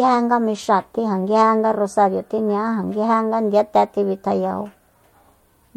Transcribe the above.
nga mixáa tjin ja nguije nga rosario tjiña'á ja nguije nga ndiyate tjibitjayajo